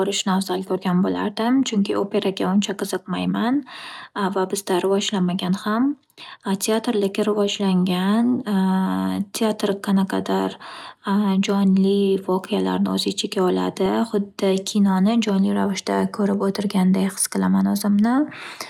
borishni afzal ko'rgan bo'lardim, chunki operaga uncha qiziqmayman va bizda rivojlanmagan ham. Teatr lekin rivojlangan. Teatr qanaqadir jonli voqealarni o'z ichiga oladi, xuddi kinoni jonli ravishda ko'rib o'tirganday his qilaman o'zimni.